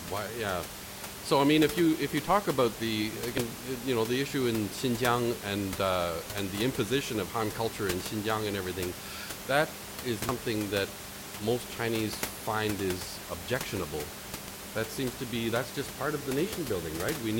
why yeah so I mean, if you if you talk about the again, you know, the issue in Xinjiang and uh, and the imposition of Han culture in Xinjiang and everything, that is something that most Chinese find is objectionable. That seems to be that's just part of the nation building, right? We